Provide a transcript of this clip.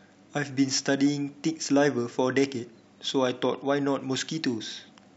I've been studying tick saliva for a decade so I thought why not mosquitoes